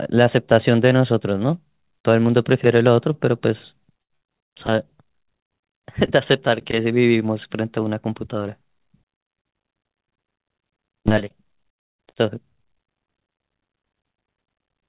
la aceptación de nosotros, ¿no? Todo el mundo prefiere lo otro, pero pues sa- de aceptar que sí vivimos frente a una computadora. Dale. Entonces,